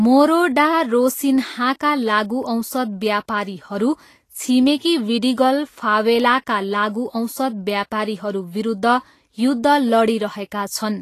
मोरो डा रोसिन्हाका लागुऔषध व्यापारीहरू छिमेकी विडिगल फावेलाका लागुऔषध व्यापारीहरू विरुद्ध युद्ध लडिरहेका छन्।